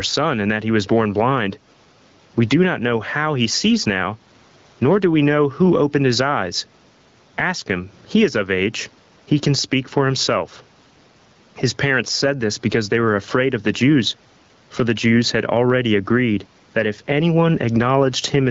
son and that he was born blind. We do not know how he sees now, nor do we know who opened his eyes. Ask him, he is of age, he can speak for himself. His parents said this because they were afraid of the Jews, for the Jews had already agreed that if anyone acknowledged him